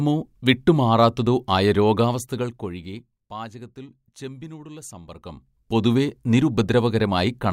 വിട്ടുമാറാത്തതോ ആയ രോഗാവസ്ഥകള്‍ക്കൊഴികെ പാചകത്തിൽ ചെമ്പിനോടുള്ള സമ്പർക്കം പൊതുവെ നിരുപദ്രവകരമായി